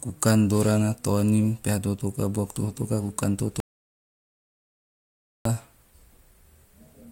kukan, dorana, taonim, pehatotoka, buakutotoka,